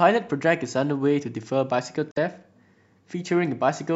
pilot project is under way to defer bicycle theft featuring a bicycle